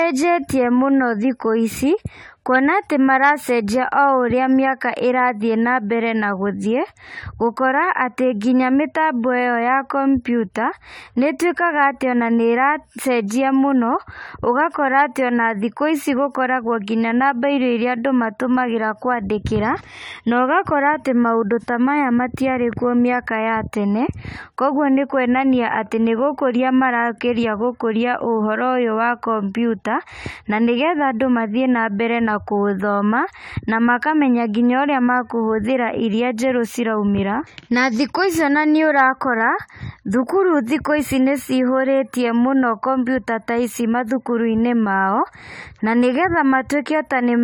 nĩmacenjetie mũno thikũ ici, kuona atĩ maracenjia o ũrĩa mĩaka ĩrathiĩ nambere na gũthiĩ, gũkora atĩ nginya mĩtambo ĩyo ya kombyuta, nĩituĩkaga atĩ ona nĩracenjia mũno, ũgakora atĩ ona thikũ ici gũkoragwo nginya na mbairũ iria andũ matũmagĩra kwandĩkĩra, na ũgakora atĩ maũndũ ta maya matiarĩ kuo mĩaka ya tene, koguo nĩkuonania atĩ nĩgũkũria marageria gũkũria ũhoro ũyũ wa kombyuta, na nĩgetha andũ mathiĩ nambere na gũthoma, na makamenya nginya ũrĩa makuhũthĩra iria njerũ ciraumĩra, na thikũ ici ona nĩũrakora, thukuru thikũ ici nĩcihũrĩtie mũno kombyuta ta ici mathukuruinĩ mao, na nĩgetha matuĩke atĩ